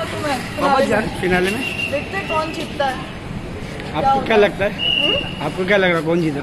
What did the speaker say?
तो मैं फिनाले में, देखते कौन जीतता है आपको क्या क्या लगता है हुँ? हम्म? आपको क्या लग रहा है कौन जीत